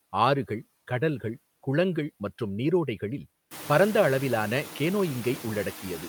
ஆறுகள், கடல்கள், குளங்கள் மற்றும் நீரோடைகளில் பரந்த அளவிலான கேனோயிங்கை உள்ளடக்கியது.